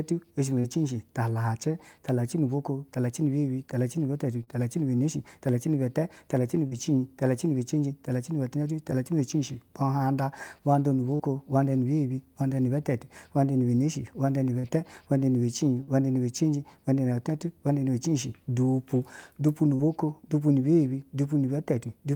tundatu, woshi nibe cijishi, talace, talace nibe oko, talace nibe iyebi, talace nibe itatu, talace nibe neshi, talace nibe ta, talace nibe cihin, talace nibe tundatu, talace nibe cijishi, buhanda, buhanda nibe oko, buhanda nibe iyebe, buhanda nibe itatu, buhanda nibe nishi, buhanda nibe ta, buhanda nibe cihin, buhanda nibe cenji, buhanda nibe tundatu, buhanda nibe cijishi, dupu, dupu nibe oko, dupu nibe iyebi, dupu nibe itatu, dupu